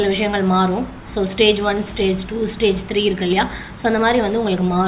சில விஷயங்கள் மாறும் so stage one stage two stage three இருக்கு இல்லையா ஸோ அந்த மாதிரி வந்து உங்களுக்கு